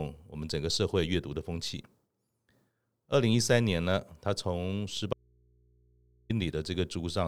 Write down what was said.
我们整个社会阅读的风气。二零一三年呢，他从时报经理的这个职务上